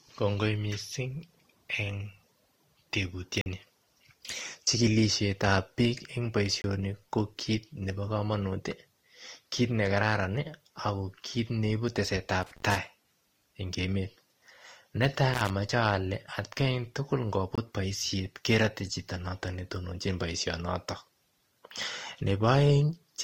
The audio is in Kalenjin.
Kongoi missing en teputyoni chikilishetab bik en boishonik ko kit nebo komonut kit nekararan nii ako kit neibu tesetab tai en emet, netai omoche ole atkan tukul ngobut boishet kerotet chito noton netononchin boishonoton, nebo eng